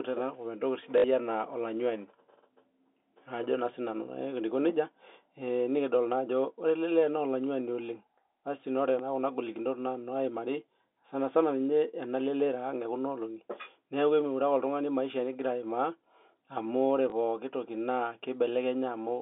olanyuani ajo na sinanu amu ore etiu nejia nikidol naa ajo ore elee lee na olanyuani oleng nikidol ajo ore kuna golikinot na naimari sanasana enalelero aang neaku emiure ake oltungani maisha ningira aimaa amu ore poki toki na kibelekenya amu